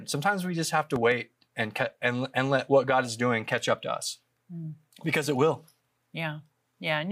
sometimes we just have to wait and and and let what God is doing catch up to us, mm. because it will. Yeah. Yeah, and